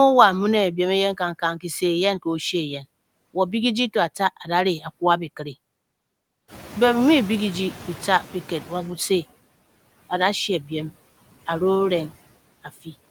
mu wa a mu ne biem eyen kangkang kise eyen ke eshe eyen, wo byi kijii to a tca ada ri, a kwa bikire, be bi mu byi kijii bi tca biked wa busyi a da she biem a re o reng a fyi.